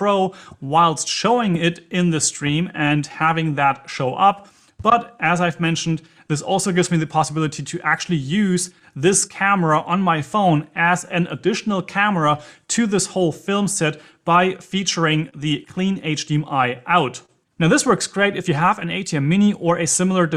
Pro whilst showing it in the stream and having that show up. But as I've mentioned, this also gives me the possibility to actually use this camera on my phone as an additional camera to this whole film set by featuring the clean HDMI out. Now this works great if you have an ATEM Mini or a similar